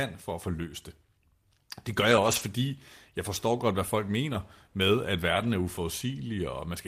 for at få løst det. Det gør jeg også, fordi jeg forstår godt, hvad folk mener med, at verden er uforudsigelig, og man skal